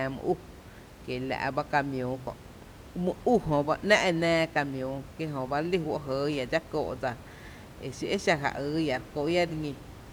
mý u kiela’ ba camiüü kö’, mý ú jö ba ‘nⱥ’ nⱥⱥ camiüü kí jöba re lí fó’ e jɇɇ iä dxá kóó’ dsa e xí e xá e ja ýý ia re kóó’ ia re ñí